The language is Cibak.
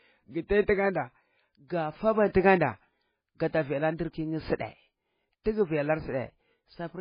gi thai ntikam da ga fada ntikan da gate viala ndir kiyirnye suɗai tigi vialar suɗai sapur